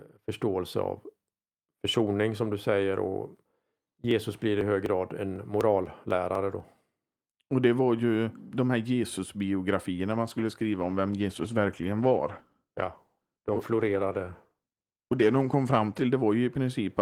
förståelse av försoning som du säger och Jesus blir i hög grad en morallärare då. Och det var ju de här Jesusbiografierna man skulle skriva om vem Jesus verkligen var. Ja, de florerade. Och det de kom fram till det var ju i princip